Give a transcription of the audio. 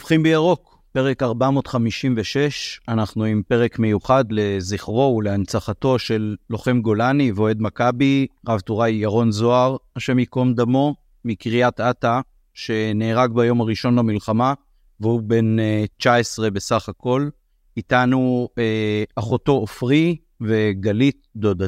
נובחים בירוק, פרק 456, אנחנו עם פרק מיוחד לזכרו ולהנצחתו של לוחם גולני ואוהד מכבי, רב טוראי ירון זוהר, השם ייקום דמו, מקריית אתא, שנהרג ביום הראשון למלחמה, והוא בן 19 אה, בסך הכל. איתנו אה, אחותו עופרי וגלית,